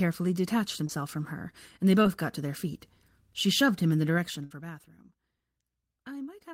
carefully detached himself from her, and they both got to their feet. She shoved him in the direction of her bathroom. I might have